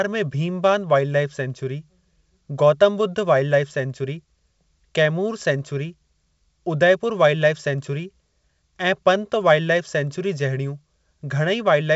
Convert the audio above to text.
में Bhimbandh wildlife sanctuary, Gautam Buddha wildlife sanctuary, Kaimur sanctuary, Udaipur wildlife sanctuary ऐं Pant wildlife sanctuary जहिड़ियूं घणई वाइल्डलाईफ़